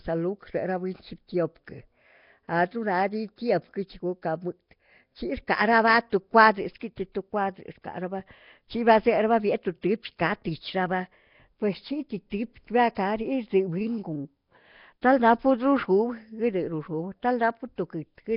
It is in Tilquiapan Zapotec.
rebuichayitio, aturari tiempki gokaꞌbuə chixkarab to kwader kit to kwader karaba chivase babiert to tixpsh akichxa pschitichi bebgakaa dirdii buingon talnapadu xuu'lj bidenoxjoꞌ portaldapə toguitgꞌ